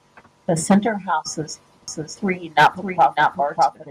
The center houses three not-for-profit arts divisions